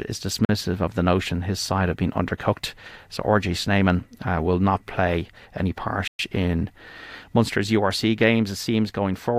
is dismissive of the notion his side have been undercooked. So, RG Snyman uh, will not play any part in Munster's URC games, it seems, going forward.